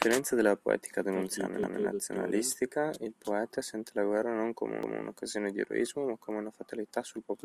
differenza della poetica D'annunziana e nazionalistica, il poeta sente la guerra non come un occasione di eroismo ma come una fatalità sul popolo